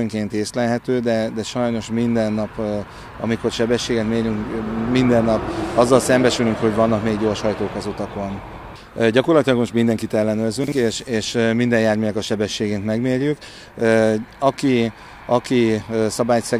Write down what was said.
időnként észlelhető, de, de sajnos minden nap, amikor sebességet mérünk, minden nap azzal szembesülünk, hogy vannak még hajtók az utakon. Gyakorlatilag most mindenkit ellenőrzünk, és, és minden járműnek a sebességét megmérjük. Aki, aki szabályt